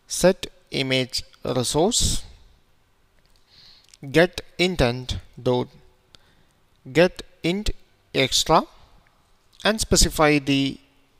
set image resource get intent dot get int extra and specify the